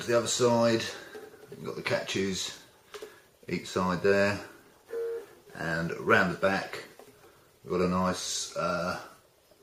to the other side. We've got the catches each side there. And round the back, we've got a nice uh,